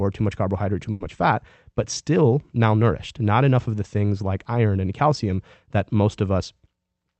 board, too much carbohydrate, too much fat, but still malnourished. Not enough of the things like iron and calcium that most of us